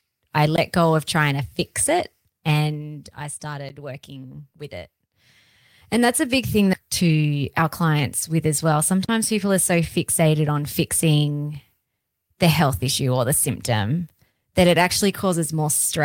I let go of trying to fix it and I started working with it and that's a big thing that to our clients with as well. Sometimes people are so fixated on fixing the health issue or the symptom that it actually causes more